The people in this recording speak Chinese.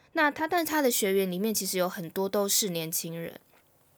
那他，但他的学员里面其实有很多都是年轻人。